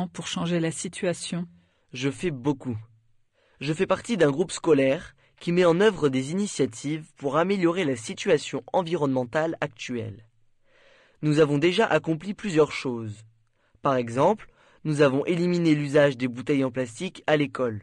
pour changer la situation Je fais beaucoup. Je fais partie d'un groupe scolaire qui met en œuvre des initiatives pour améliorer la situation environnementale actuelle. Nous avons déjà accompli plusieurs choses. Par exemple, nous avons éliminé l'usage des bouteilles en plastique à l'école.